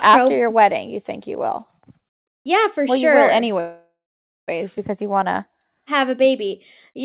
well, pro- after your wedding. You think you will? Yeah, for well, sure. anyways, because you want to have a baby.